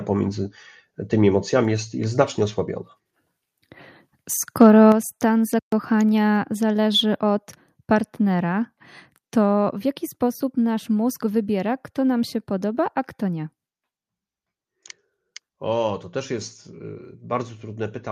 pomiędzy tymi emocjami jest, jest znacznie osłabiona. Skoro stan zakochania zależy od partnera, to w jaki sposób nasz mózg wybiera, kto nam się podoba, a kto nie? O, to też jest y, bardzo trudne